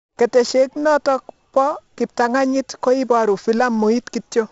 Keteshet notok bo kiptanganyit koibaru filamuit kityo